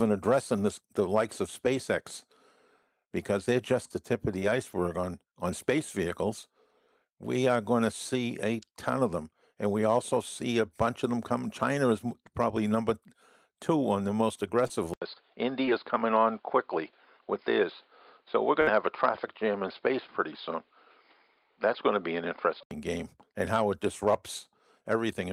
addressing this, the likes of SpaceX, because they're just the tip of the iceberg on, on space vehicles. We are going to see a ton of them. And we also see a bunch of them come. China is probably number two on the most aggressive list. India is coming on quickly with theirs. So we're going to have a traffic jam in space pretty soon. That's going to be an interesting game and how it disrupts everything.